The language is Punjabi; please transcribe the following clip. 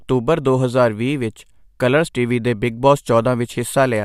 ਅਕਤੂਬਰ ਦੋ ਹਜ਼ਾਰ ਵੀਹ ਵਿੱਚ, ਕਲਰਜ਼ ਟੀਵੀ ਦੇ ਬਿੱਗ ਬੌਸ ਚੌਦਾਂ ਵਿੱਚ ਹਿੱਸਾ ਲਿਆ।